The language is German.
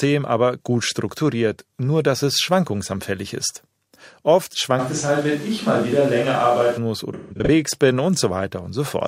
aber gut strukturiert, nur dass es schwankungsanfällig ist. Oft schwankt es halt, wenn ich mal wieder länger arbeiten muss oder unterwegs bin und so weiter und so fort.